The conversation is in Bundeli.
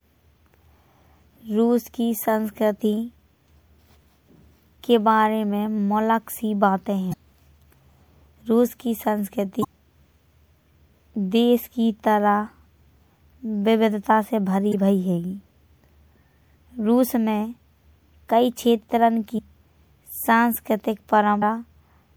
रूस की संस्कृति के बारे में मूलक सी बातें हैंगी। रूस की संस्कृति देश की तरह विविधता से भरी भई हैंगी। रूस में कई क्षेत्रों की सांस्कृतिक परंपरा